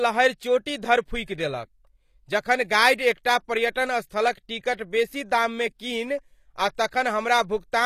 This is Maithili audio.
लहरि चोटी धरि फूकि देलक जखन गाइड एकटा पर्यटन स्थलक टिकट बेसी दाममे कीनि आ तखन हमरा भुगतान